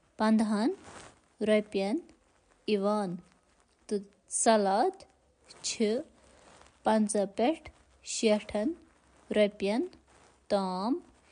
سیب